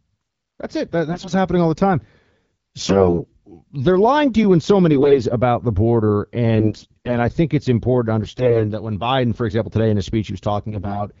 That's it. That's what's happening all the time. So they're lying to you in so many ways about the border and and I think it's important to understand that when Biden, for example, today in his speech he was talking about